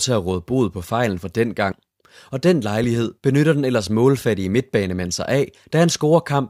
til at råde bod på fejlen fra dengang – og den lejlighed benytter den ellers målfattige midtbanemand sig af, da han scorer kampens